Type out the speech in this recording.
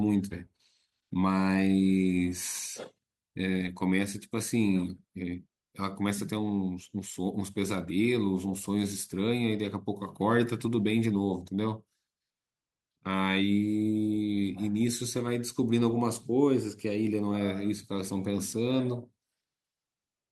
muito, né? Mas é, começa, tipo assim, é, ela começa a ter uns, uns, so- uns pesadelos, uns sonhos estranhos, e daqui a pouco acorda, e tá tudo bem de novo, entendeu? Aí, e nisso você vai descobrindo algumas coisas, que a ilha não é isso que elas estão pensando.